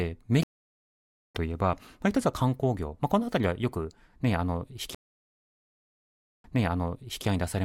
てメといえば、まあ、一つは観光業。まあ、このあたりはよくね、あの、引き合いに出され